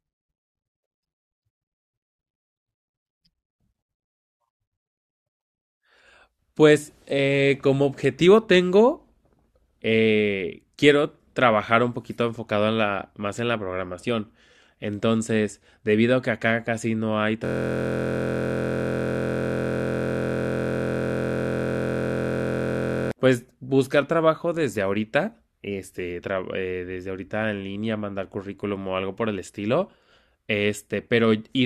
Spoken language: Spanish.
pues eh, como objetivo tengo eh, quiero trabajar un poquito enfocado en la, más en la programación. Entonces, debido a que acá casi no hay pues, buscar trabajo desde ahorita, este, tra- eh, desde ahorita en línea, mandar currículum o algo por el estilo, este, pero